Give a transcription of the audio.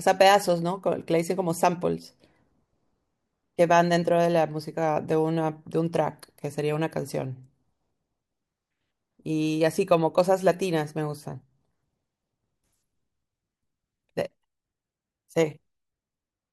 sea, pedazos, ¿no? Co- Que le dicen como samples. que van dentro de la música de una, de un track, que sería una canción. Y así como cosas latinas me gustan. De- sí.